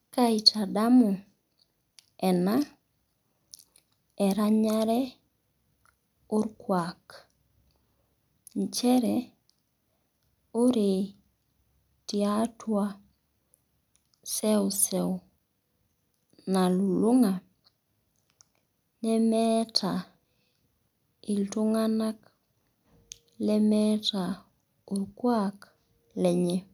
Kaitadamu en eranyare olkuak, nchere ore tiatua seuseu nalulung'a nemeata iltung'anak lemeata olkuak lenye.